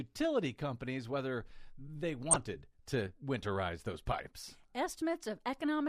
utility companies whether they wanted to winterize those pipes. Estimates of economic